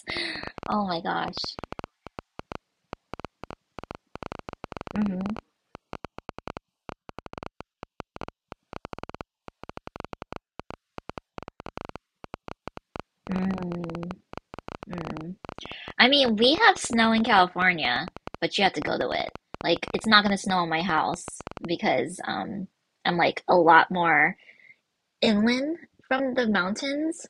Oh my gosh. Mm-hmm. Mm. Mm. I mean, we have snow in California, but you have to go to it. Like, it's not gonna snow in my house because um I'm like a lot more inland from the mountains.